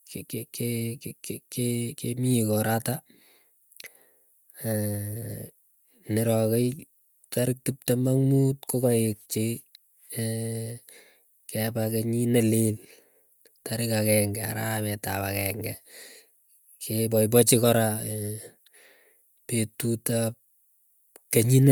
kemiikorata, nerokei tarik tiptem ak muut kokaekchi kepa kenyit nelel arawet ap ageng'e kepaipachi kora petut ap kenyit